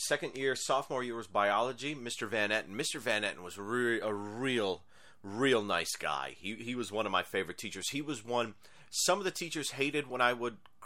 second year, sophomore year was biology. Mr. Van Etten. Mr. Van Etten was re- a real, real nice guy. He, he was one of my favorite teachers. He was one some of the teachers hated when I would